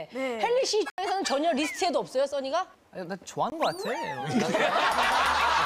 네. 헨리 씨 입장에서는 전혀 리스트에도 없어요, 써니가? 아니, 나 좋아하는 것 같아.